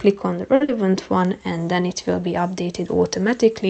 click on the relevant one and then it will be updated automatically